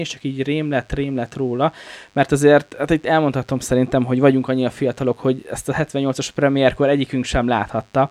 is csak így rémlet, rémlet róla, mert azért, hát itt elmondhatom szerintem, hogy vagyunk a fiatalok, hogy ezt a 78-as premierkor egyikünk sem láthatta.